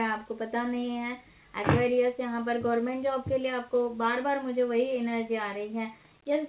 है आपको पता नहीं है एक्वेरियस यहाँ पर गवर्नमेंट जॉब के लिए आपको बार बार मुझे वही एनर्जी आ रही है यस